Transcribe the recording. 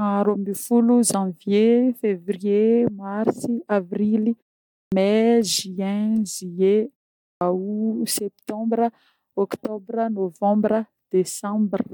a-rombifolo: Janvier, Février, Marsy, Avrily, May, Juin, Juillet, Août, Septembra, Oktobra, Novembra, Desambra